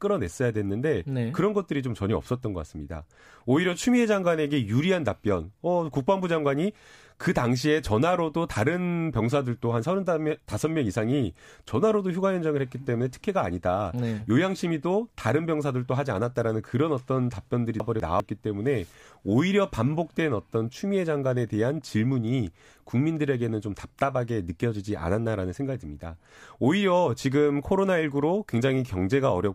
끌어냈어야 됐는데 네. 그런 것들이 좀 전혀 없었던 것 같습니다. 오히려 추미애 장관에게 유리한 답변. 어, 국방부 장관이 그 당시에 전화로도 다른 병사들도 한 35명 이상이 전화로도 휴가 연장을 했기 때문에 특혜가 아니다. 네. 요양심의도 다른 병사들도 하지 않았다라는 그런 어떤 답변들이 나와버렸기 때문에 오히려 반복된 어떤 추미애 장관에 대한 질문이 국민들에게는 좀 답답하게 느껴지 주지 않았나라는 생각이 듭니다. 오히려 지금 코로나19로 굉장히 경제가 어렵고